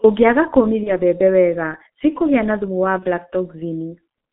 ũngĩaga kũũmithia mbembe wega, ciĩkũgĩa na thumu wa abratoxini.